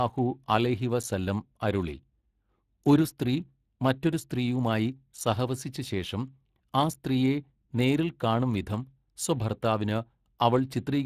അലൈഹി വ സല്ലം അരുളി, 'ഒരു സ്ത്രീ മറ്റൊരു സ്ത്രീയുമായി സഹവസിച്ചശേഷം ആ സ്ത്രീയെ നേരിൽ കാണും വിധം സ്വഭർത്താവിന് അവൾ ചിത്രീകരിച്ച്